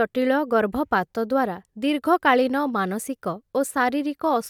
ଅଣଜଟିଳ ଗର୍ଭପାତଦ୍ୱାରା ଦୀର୍ଘକାଳୀନ ମାନସିକ ଓ ଶାରୀରିକ